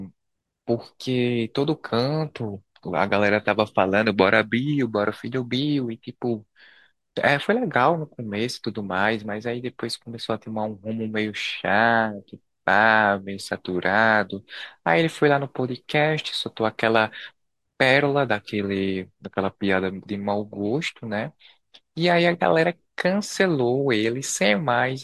Porque todo canto, a galera tava falando, bora Bill, bora filho Bill, e tipo, é, foi legal no começo e tudo mais, mas aí depois começou a tomar um rumo meio chato, pá, meio saturado. Aí ele foi lá no podcast, soltou aquela pérola daquele, daquela piada de mau gosto, né? E aí a galera cancelou ele sem mais